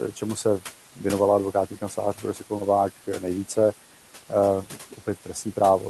eh, čemu se věnovala advokátní kancelář Boris Novák eh, nejvíce. Uh, opět trestní právo,